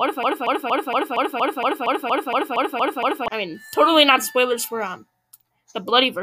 What I mean, totally not spoilers for um the bloody verse.